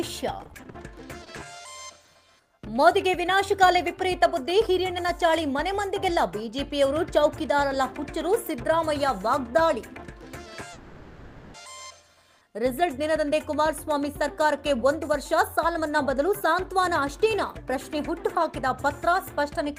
ಭವಿಷ್ಯ ಮೋದಿಗೆ ವಿನಾಶಕಾಲೆ ವಿಪರೀತ ಬುದ್ಧಿ ಹಿರಿಯಣ್ಣನ ಚಾಳಿ ಮನೆ ಮಂದಿಗೆಲ್ಲ ಬಿಜೆಪಿಯವರು ಚೌಕಿದಾರಲ್ಲ ಹುಚ್ಚರು ಸಿದ್ದರಾಮಯ್ಯ ವಾಗ್ದಾಳಿ ರಿಸಲ್ಟ್ ದಿನದಂದೇ ಕುಮಾರಸ್ವಾಮಿ ಸರ್ಕಾರಕ್ಕೆ ಒಂದು ವರ್ಷ ಸಾಲ ಮನ್ನಾ ಬದಲು ಸಾಂತ್ವನ ಅಷ್ಟೇನಾ ಪ್ರಶ್ನೆ ಹುಟ್ಟು ಹಾಕಿದ ಪತ್ರ ಸ್ಪಷ್ಟನೆ